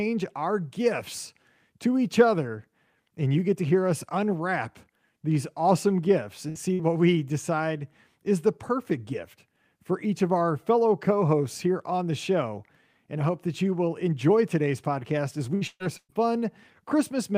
our gifts to each other, and you get to hear us unwrap these awesome gifts and see what we decide is the perfect gift for each of our fellow co hosts here on the show. And I hope that you will enjoy today's podcast as we share some fun Christmas